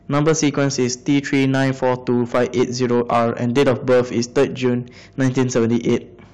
number sequence is T Three nine four two five eight zero R and date of birth is third June nineteen seventy eight